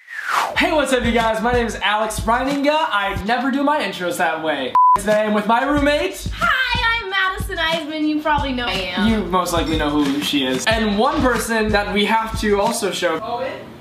Hey, what's up you guys? My name is Alex Reininga. I never do my intros that way. Today I'm with my roommate. Hi, I'm Madison Iseman. You probably know am. You most likely know who she is. And one person that we have to also show. Owen,